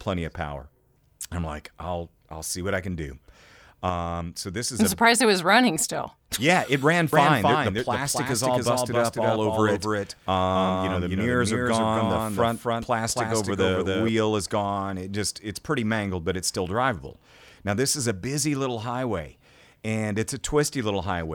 plenty of power. I'm like, I'll, I'll see what I can do. Um, so this is. I'm a, surprised it was running still. Yeah, it ran fine. The, the plastic is all busted up all over it. Um, you know, the mirrors are gone. The front plastic over the wheel is gone. It just it's pretty mangled, but it's still drivable. Now this is a busy little highway, and it's a twisty little highway.